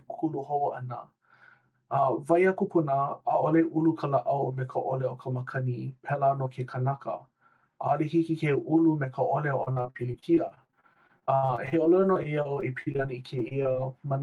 kūkulu hou ʻana. uh wahi a kūpuna ʻAʻole ulu ka lāʻau me ka ʻole o ka makani pēlā nō ke kanaka, ʻaʻole hiki ke ulu me ka ʻole o nā pilikia. uh He ʻōlelo noʻeau e pili ana i kēia